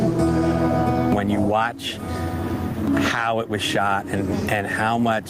When you watch how it was shot and, and how much